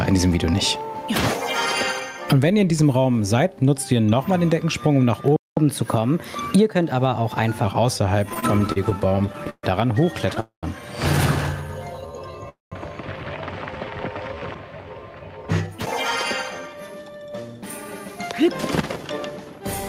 in diesem Video nicht. Und wenn ihr in diesem Raum seid, nutzt ihr nochmal den Deckensprung, um nach oben zu kommen. Ihr könnt aber auch einfach außerhalb vom Dekobaum daran hochklettern. Hüpf.